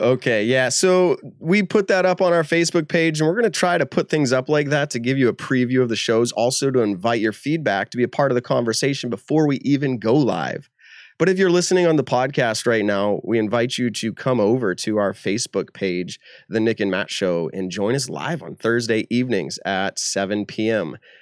Okay, yeah. So we put that up on our Facebook page, and we're going to try to put things up like that to give you a preview of the shows, also to invite your feedback to be a part of the conversation before we even go live. But if you're listening on the podcast right now, we invite you to come over to our Facebook page, The Nick and Matt Show, and join us live on Thursday evenings at 7 p.m.